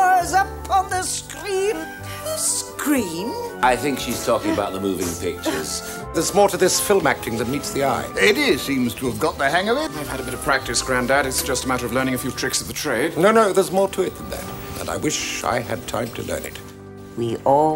screen, scream. Scream? I think she's talking about the moving pictures. There's more to this film acting than meets the eye. Eddie seems to have got the hang of it. I've had a bit of practice, Grandad. It's just a matter of learning a few tricks of the trade. No, no, there's more to it than that. And I wish I had time to learn it. We all